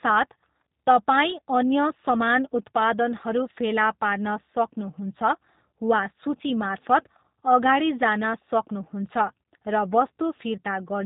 साथ, तपाईँ अन्य समान उत्पादनहरू फेला पार्न सक्नुहुन्छ वा सूचीमार्फत अगाडि जान सक्नुहुन्छ र वस्तु फिर्ता